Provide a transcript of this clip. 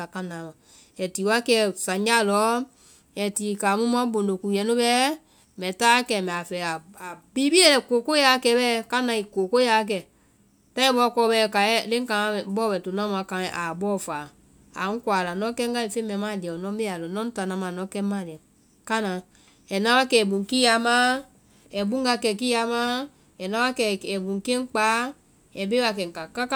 kánaa ma. Ai ti wa kɛ sanjáa lɔɔ, ai ti kaŋmu muã bondo kúuɛ bɛɛ, mbɛ táa wa kɛ mbɛ a fɛɛ a bibie ai koo ko ya wa kɛ bɛɛ, kánaa i kokóo ya wa kɛ. Táai bɔ kɔ bɛɛ leŋ kaima bɔɔ bɛ tona mu báa aa bɔɔ faa a ŋ kɔ a la ŋndɔ kɛ ŋgae feŋ mɛɛ ma a lia oo ŋndɔ ŋbee a lɔ, ŋndɔ ŋ tana maã, ndɔ kɛ ŋma a lia. Kánaa, ai na wa kɛ ai buŋ kiyaama, ai buŋ wa kɛ kiyaama, ai na waa kɛ ai buŋ keŋ kpáa, ai bee wa kɛ